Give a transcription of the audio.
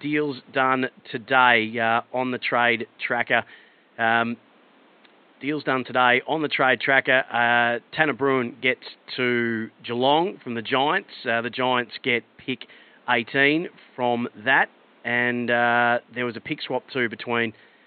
deals done today uh, on the trade tracker. Um, deals done today on the trade tracker. Uh, Tanner Bruhn gets to Geelong from the Giants. Uh, the Giants get pick 18 from that. And uh, there was a pick swap too between